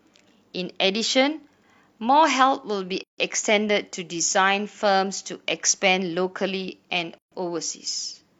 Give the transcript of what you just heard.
in addition more help will be extended to design firms to expand locally and overseas